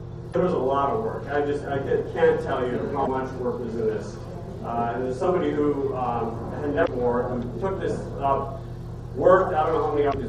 was, a lot of work. I just I can't tell you how much work was in this. Uh, and as somebody who um, had never before, who took this up, worked, I don't know how many he's